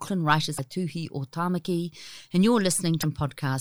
Auckland Writers Waituhi o Tāmaki, and you're listening podcast